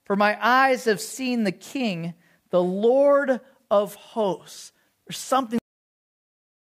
for my eyes have seen the King, the Lord of hosts. There's something